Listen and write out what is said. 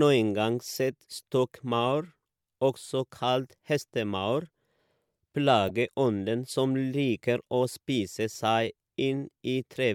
noen gang sett stokkmaur, også kalt hestemaur, plageånden som liker å spise seg inn i